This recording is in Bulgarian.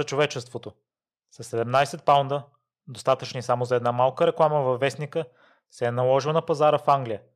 човечеството. С 17 паунда, достатъчни само за една малка реклама във вестника, се е наложил на пазара в Англия.